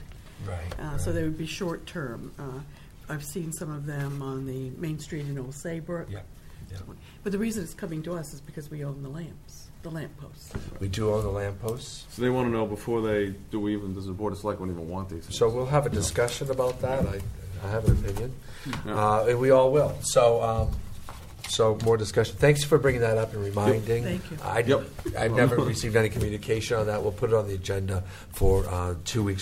Right. Uh, right. So they would be short term. Uh, I've seen some of them on the Main Street in Old Saybrook. Yeah. yeah. But the reason it's coming to us is because we own the lamps, the lamp posts. We do own the lamp posts. So they want to know before they do even, does the Board of Selectmen even want these? Things? So we'll have a discussion about that. I, I have an opinion. Yeah. Uh, we all will. So, um, so more discussion. Thanks for bringing that up and reminding. Thank you. I, Yep. I've never received any communication on that. We'll put it on the agenda for uh, two weeks